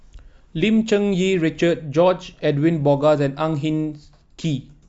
Lim Cherng Yih Richard George Edwin Bogaars and Ang Hin Kee